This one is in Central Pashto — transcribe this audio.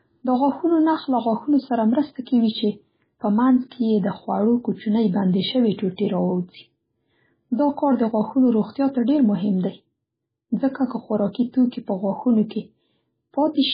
د غاښونو نخ له غاښونو سره مرسته کوي چې په منځ کې یې د خوړو کوچنۍ بندې شوې ټوټې را ووځي. دا کار د غاښونو روغتیا ته ډېر مهم دی ځکه که خوراکي توکي په غاښونو کې پاتې